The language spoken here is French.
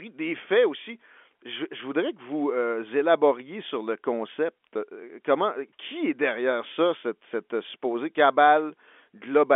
des faits aussi. Je, voudrais que vous euh, élaboriez sur le concept. Euh, comment, qui est derrière ça, cette, supposée cabale globaliste?